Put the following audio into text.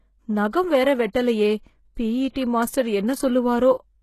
நகம் வேற வெட்டலையே பிஇடி மாஸ்டர் என்ன சொல்லுவாரோ?